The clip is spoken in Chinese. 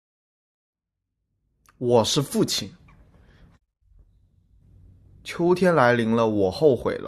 我是父亲，秋天来临了，我后悔